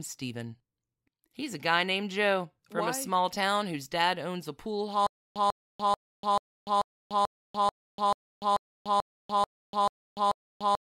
Stephen. He's a guy named Joe from Why? a small town whose dad owns a pool hall